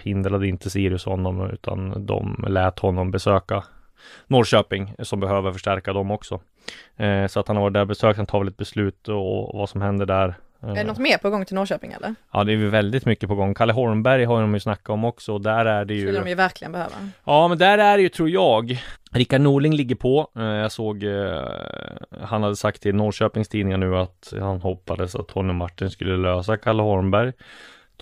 hindrade inte Sirius honom utan de lät honom besöka Norrköping som behöver förstärka dem också. Eh, så att han har varit där och besökt, han tar väl ett beslut och, och vad som händer där. Är det eh. något mer på gång till Norrköping eller? Ja det är ju väldigt mycket på gång. Kalle Holmberg har de ju snackat om också och där är det ju... Skulle de ju verkligen behöva. Ja men där är det ju tror jag Rickard Norling ligger på. Eh, jag såg Han hade sagt till Norrköpings tidningar nu att han hoppades att Tony Martin skulle lösa Kalle Holmberg.